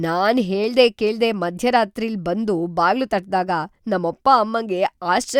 ನಾನ್ ಹೇಳ್ದೆ ಕೇಳ್ದೆ ಮಧ್ಯರಾತ್ರಿಲ್‌ ಬಂದು ಬಾಗ್ಲು ತಟ್ದಾಗ ನಮ್ಮಪ್ಪ ಅಮ್ಮಂಗೆ